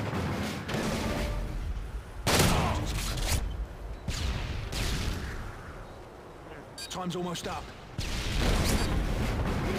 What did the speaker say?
Time's almost up.